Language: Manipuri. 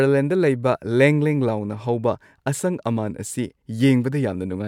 ꯑꯥꯏꯔꯂꯦꯟꯗ ꯂꯩꯕ ꯂꯦꯡ-ꯂꯦꯡ ꯂꯥꯎꯅ ꯍꯧꯕ ꯑꯁꯪ-ꯑꯃꯥꯟ ꯑꯁꯤ ꯌꯦꯡꯕꯗ ꯌꯥꯝꯅ ꯅꯨꯡꯉꯥꯏ꯫